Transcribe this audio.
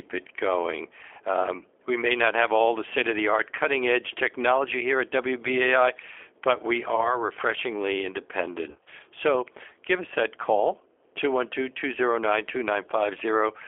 it going? Um, we may not have all the state of the art, cutting edge technology here at WBAI, but we are refreshingly independent. So give us that call, 212 209 2950